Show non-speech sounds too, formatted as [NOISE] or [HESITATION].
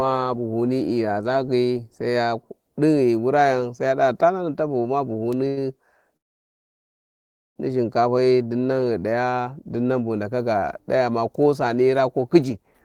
u'ma buhuni'i gha zagyi, sai ya ku [HESITATION] din ghi wurajan sai ya da tanani tabu u'ma buhuni ni shinkapayi. Dinnan ghi t'aya dinnan bu ghi ndaka ga taya ko saniyi raa ma ko khaji